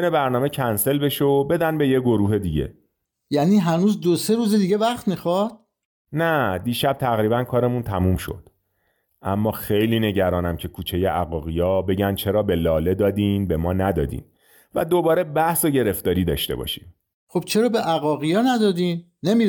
برنامه کنسل بشه و بدن به یه گروه دیگه یعنی هنوز دو سه روز دیگه وقت میخواد نه دیشب تقریبا کارمون تموم شد اما خیلی نگرانم که کوچه عقاقیا بگن چرا به لاله دادین به ما ندادین و دوباره بحث و گرفتاری داشته باشیم خب چرا به عقاقیا ندادین